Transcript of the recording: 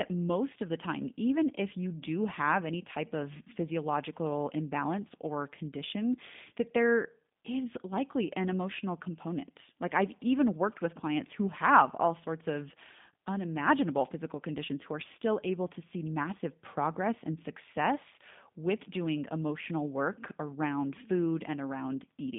that most of the time, even if you do have any type of physiological imbalance or condition, that there is likely an emotional component. Like I've even worked with clients who have all sorts of unimaginable physical conditions who are still able to see massive progress and success with doing emotional work around food and around eating.